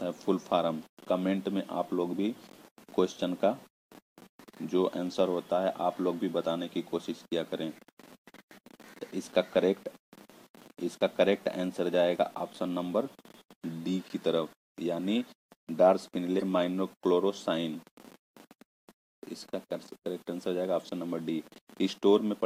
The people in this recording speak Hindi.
है फुल फार्म कमेंट में आप लोग भी क्वेश्चन का जो आंसर होता है आप लोग भी बताने की कोशिश किया करें तो इसका करेक्ट इसका करेक्ट आंसर जाएगा ऑप्शन नंबर डी की तरफ यानी डार्सपिनिले माइनोक्लोरोसाइन इसका करेक्ट आंसर हो जाएगा ऑप्शन नंबर डी स्टोर में